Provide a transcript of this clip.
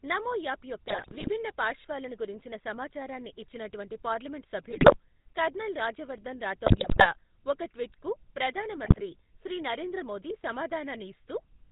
నమో app యొక్క విభిన్న పార్శ్వాలను గురించిన సమాచారాన్ని ఇచ్చినటువంటి పార్లమెంట్ సభ్యుడు కర్నల్ రాజ్యవర్ధన్ రాఠౌడ్ యొక్క ఒక ట్వీట్ కు ప్రధాన మంత్రి శ్రీ నరేంద్ర మోదీ సమాధానాన్ని ఇస్తూ,